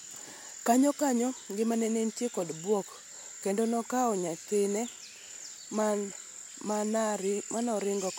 kanyo kanyo ngimana nenitie kod buok kendo nakawo nyathina manaringo